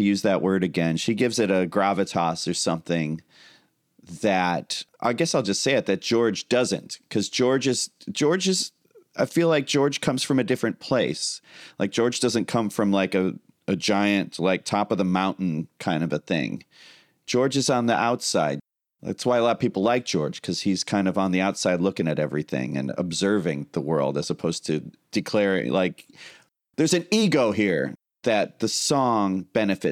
use that word again. She gives it a gravitas or something that I guess I'll just say it that George doesn't because George is George is I feel like George comes from a different place. Like George doesn't come from like a a giant like top of the mountain kind of a thing. George is on the outside. That's why a lot of people like George because he's kind of on the outside looking at everything and observing the world as opposed to declaring like there's an ego here that the song benefits